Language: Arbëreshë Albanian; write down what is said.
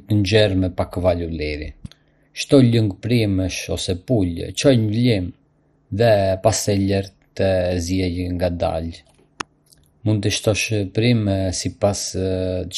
tenxhere me pak vaj ulliri. Shto lëng perimesh ose pule, çoje në vlim dhe pastaj lëre të ziejë ngadalë. Mund të shtosh perime sipas dëshirës